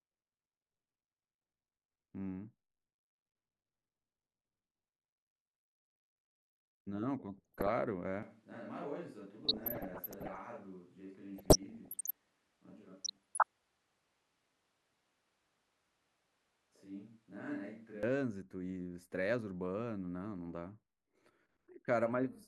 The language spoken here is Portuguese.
Hum. Não, co- claro, é. Não, Ainda mais hoje, isso é tudo, né? Acelerado, do jeito que a gente vive. Não adianta. Sim, né, né? E trânsito, e estresse urbano, não, não dá. Cara, mas.